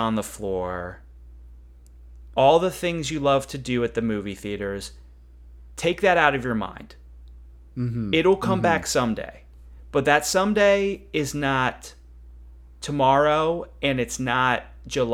on the floor all the things you love to do at the movie theaters take that out of your mind mm-hmm. it'll come mm-hmm. back someday but that someday is not tomorrow and it's not